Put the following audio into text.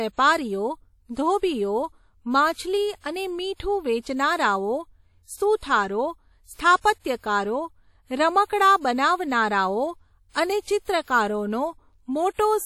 વેપારીઓ, ધોબીઓ, માછલી અને મીઠું વેચનારાઓ, સુથારો, સ્થાપત્યકારો, રમકડાં બનાવનારાઓ, અને ચિત્રકારોનો મોટો